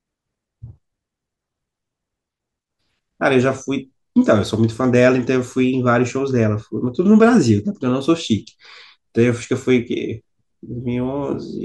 Cara, eu já fui. Então, eu sou muito fã dela, então eu fui em vários shows dela. Fui, mas tudo no Brasil, tá? Porque eu não sou chique. Então, eu acho que eu fui o quê? 2011,